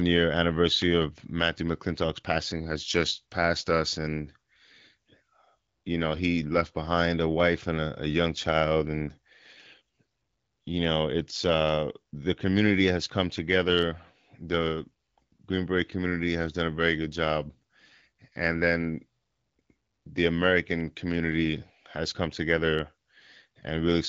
year anniversary of Matthew McClintock's passing has just passed us, and you know he left behind a wife and a, a young child, and you know it's uh, the community has come together. The Green community has done a very good job, and then the American community has come together and really